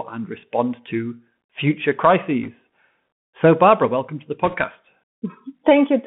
and respond to future crises. So, Barbara, welcome to the podcast. Thank you,